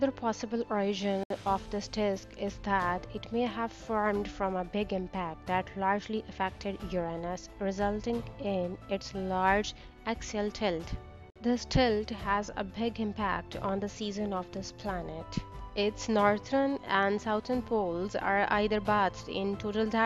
possible origin of this disk is that it may have formed from a big impact that largely affected Uranus, resulting in its large axial tilt. This tilt has a big impact on the season of this planet. Its northern and southern poles are either bathed in total